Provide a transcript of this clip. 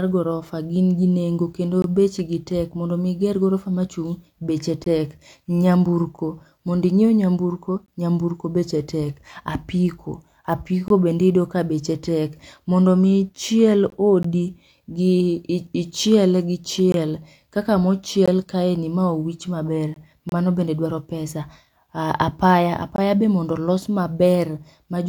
gorofa gin gi nengo kendo nengo gi tek ,mondo mi iger gorofa machung' beche tek, nyamburko, momdo inyiew nyamburko beche tek, apiko aiko bende iyudo ka beche tek ,mondo mi ichiel odi ichiele gi chiel kaka mochiel kaeni mowich maber mano bende dwaro pesa. Apaya apaya be mondo olos maber ma